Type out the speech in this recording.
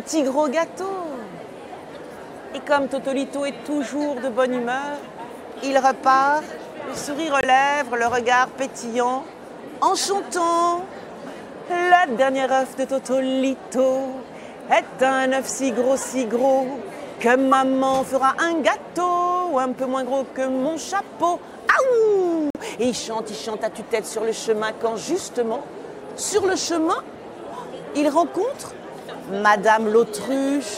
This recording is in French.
petit gros gâteau. Et comme Totolito est toujours de bonne humeur, il repart, le sourire aux lèvres, le regard pétillant, en chantant La dernière œuf de Totolito est un œuf si gros, si gros que maman fera un gâteau un peu moins gros que mon chapeau. Aouh Et il chante, il chante à tutelle tête sur le chemin quand justement, sur le chemin, il rencontre Madame l'autruche.